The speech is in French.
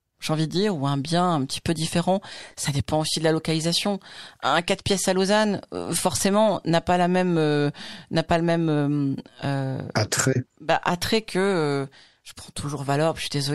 j'ai envie de dire, ou un bien un petit peu différent. Ça dépend aussi de la localisation. Un 4 pièces à Lausanne, euh, forcément, n'a pas la même, euh, n'a pas le même euh, attrait. Bah, attrait que je prends toujours valeur Je suis désolée,